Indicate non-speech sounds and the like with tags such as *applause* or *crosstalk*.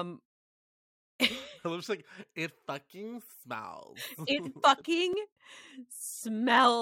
*laughs* looks like, it fucking smells. it *laughs* fucking smells.